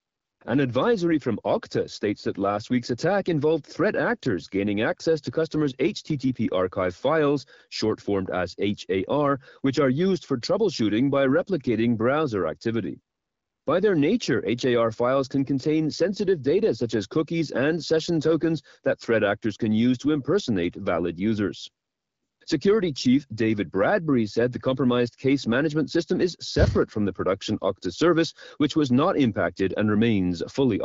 An advisory from Okta states that last week's attack involved threat actors gaining access to customers' HTTP archive files, short formed as HAR, which are used for troubleshooting by replicating browser activity. By their nature, HAR files can contain sensitive data such as cookies and session tokens that threat actors can use to impersonate valid users. Security Chief David Bradbury said the compromised case management system is separate from the production Okta service, which was not impacted and remains fully